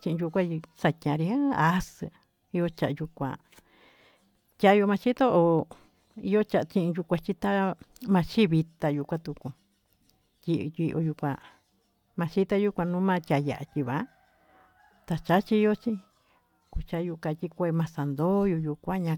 cheyu kuanyu chañanrá hace yuu chayuu kuá chayió maxhitó hó iho cha'a tin kua yuu kachita'a maxhivita yuuu kuá tukuu kii yii uyuu kuá maxhitañu kua ñuña taya'á yii va'a tachachí yo'o tachí kuchino tikué maxan ndodió yuu kua